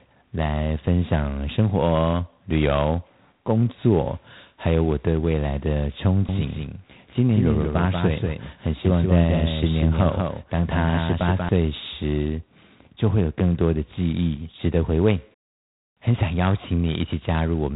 来分享生活。旅游、工作，还有我对未来的憧憬。今年柔柔八岁嘛，很希望在十年后，当他十八岁时，就会有更多的记忆值得回味。很想邀请你一起加入我们